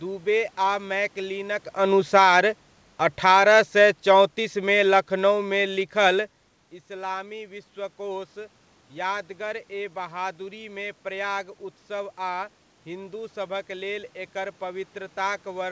दुबे आ मैकलिनक अनुसार, अठारह सए चौंतीसमे लखनउमे लिखल इस्लामी विश्वकोश यादगर ए बहादुरीमे प्रयाग उत्सव आ हिन्दूसभक लेल एकर पवित्रताक